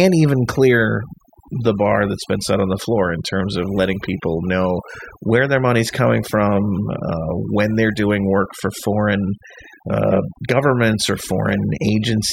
even clear the bar that's been set on the floor in terms of letting people know where their money's coming from, uh, when they're doing work for foreign uh, governments or foreign agencies,